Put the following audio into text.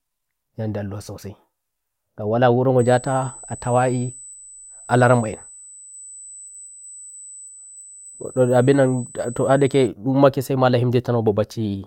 ndinjande alluwa sosai ngan wala wuri ngo njata a tawayi alaramma enngoddo abinan to adake ummake sai malam ba bacci